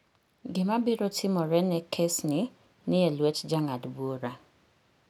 Gima biro timore ne kesni nie lwet jang'ad-bura.